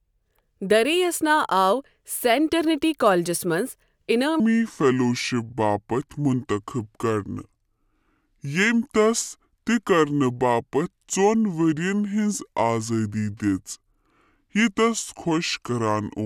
دریں اثنا آو سین ٹرنیٹی کالجس منز انعٲمی فیلوشپ باپتھ مُنتخب کرنہٕ ، ییمۍ تس تہِ كرنہٕ باپتھ ژون ورِین ہنز آزٲدی دِژ یہِ تس خۄش كران